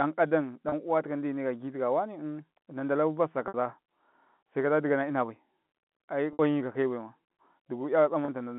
ɗan adan dan uwa taka ndene ka i gitikaya wane um na ndalau basta kaza sekada dika na ina bai ai oyumi kakai bai madu ku 'yaka tsammata nni